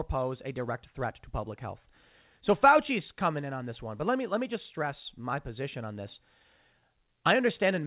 pose a direct threat to public health. So Fauci's coming in on this one, but let me let me just stress my position on this. I understand in